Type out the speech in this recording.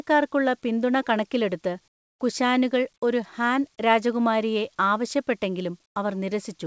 ചൈനക്കാർക്കുള്ള പിന്തുണ കണക്കിലെടുത്ത്, കുശാനുകൾ ഒരു ഹാൻ രാജകുമാരിയെ ആവശ്യപ്പെട്ടെങ്കിലും അവർ നിരസിച്ചു,